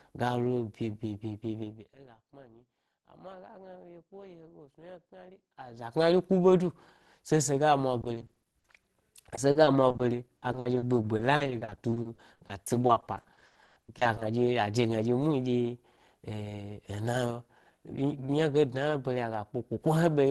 zogo nyi, ɓe kamata hega ga snu aɓe yna, bye